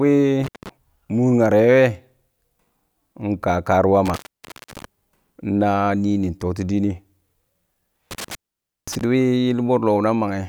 wɪ mʊr ngarɛ wɛ ɪng ka karʊwa ɪng na nɪ nɪ tɔtɔ dɪɪn, wɪ yɪl bɔrɔrɔ wɪ nɪ a mangɛ,